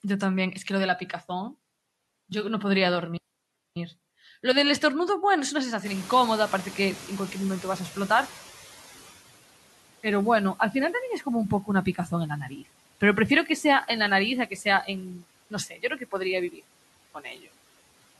yo también. Es que lo de la picazón. Yo no podría dormir. Lo del estornudo, bueno, es una sensación incómoda, parece que en cualquier momento vas a explotar, pero bueno, al final también es como un poco una picazón en la nariz. Pero prefiero que sea en la nariz a que sea en, no sé, yo creo que podría vivir con ello.